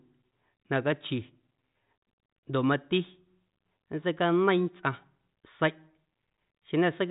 na cachi ndoꞌ mati nntseicaneiiⁿ tsꞌaⁿ seiꞌ xeⁿ na jnda̱